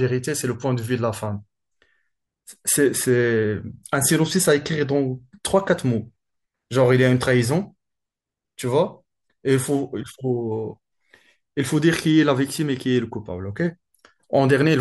vérité, c'est le point de vue de la femme. C'est c'est- un synopsis à écrire dans trois, quatre mots. Genre, il y a une trahison. Tu vois? Et il faut, il faut, il faut dire qui est la victime et qui est le coupable, ok? En dernier, ils